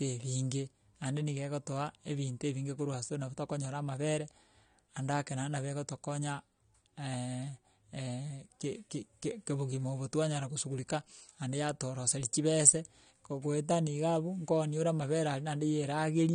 ebinge, naende niga egotoa ebinto ebinge korwa ase nabo tokonyora amabere naende ake nabo egotokonya ke ke kebogima obo twanyara kosugurika, naende yatoroseri chibese, kogoetani iga abwo nkooni ore amabere ari naende yaerageria,